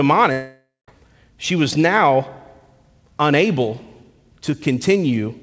demonic. She was now unable to continue